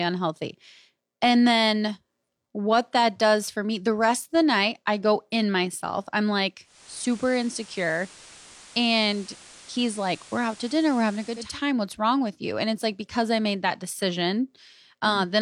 unhealthy. And then what that does for me, the rest of the night, I go in myself. I'm like super insecure. And he's like, We're out to dinner. We're having a good time. What's wrong with you? And it's like, because I made that decision. Uh, then